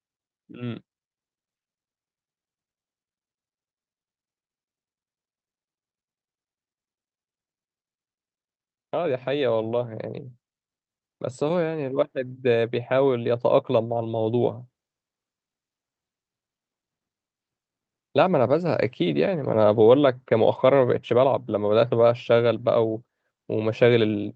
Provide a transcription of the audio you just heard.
امم اه دي حقيقة والله يعني بس هو يعني الواحد بيحاول يتأقلم مع الموضوع لا ما انا بزهق اكيد يعني ما انا بقول لك مؤخرا ما بقتش بلعب لما بدات بقى اشتغل بقى و... ومشاغل الدنيا